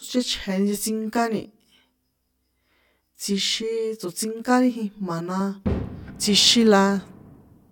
tsóchéchjeni nchetsinkáni, tsjixin tso̱tsinká ri jijma̱ na, tsjixin la